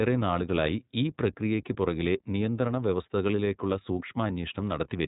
ഏറെ നാളുകളായി ഈ പ്രക്രിയയ്ക്ക് പുറകിലെ നിയന്ത്രണവ്യവസ്ഥകളിലേക്കുള്ള സൂക്ഷ്മാന്വേഷണം